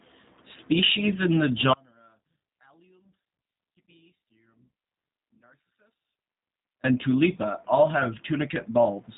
Species in the genera "Allium", "Hippeastrum", "Narcissus", and "Tulipa" all have tunicate bulbs.